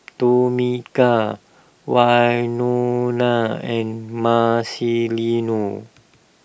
Tomika Wynona and Marcelino